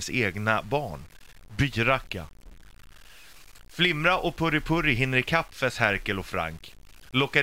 egna barn. Byracka. Flimra och Purri Purri hinner ikapp Fess Herkel och Frank lockar